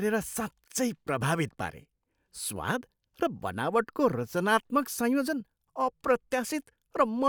पारेर साँच्चै प्रभावित पारे, स्वाद र बनावटको रचनात्मक संयोजन अप्रत्याशित र